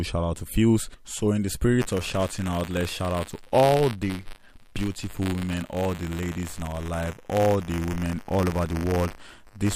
shout out to Fuse. So, in the spirit of shouting out, let's shout out to all the beautiful women, all the ladies in our life, all the women all over the world. This